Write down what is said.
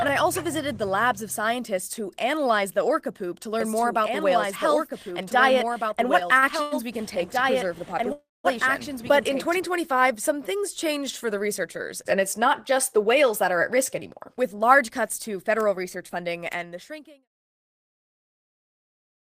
and I also visited the labs of scientists who analyze the orca poop to learn more about the whale's health and diet and what actions we can take to preserve the population. But in 2025, some things changed for the researchers, and it's not just the whales that are at risk anymore. With large cuts to federal research funding and the shrinking of national science agencies, conservation